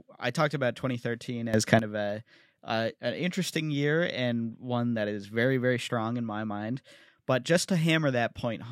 I talked about 2013 as kind of a uh, an interesting year and one that is very very strong in my mind. But just to hammer that point